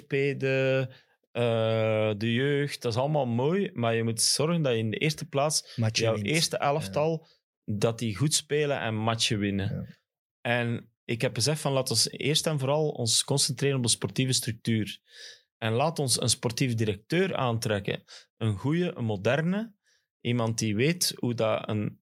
Neerpeden, eh, de jeugd, dat is allemaal mooi, maar je moet zorgen dat je in de eerste plaats, matchen jouw eerste elftal, dat die goed spelen en matchen winnen. En ik heb gezegd van, laat ons eerst en vooral ons concentreren op de sportieve structuur. En laat ons een sportief directeur aantrekken. Een goede, een moderne, iemand die weet hoe dat een